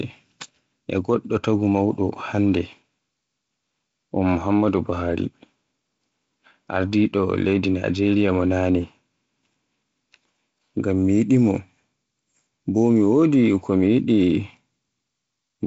e goɗɗo taagu mawɗo hande, un Muhammadu Buhari, ardiɗo leydi Najeriya mo naane. Ngam mi yiɗimo, bo e wodi ko mi yiɗi mi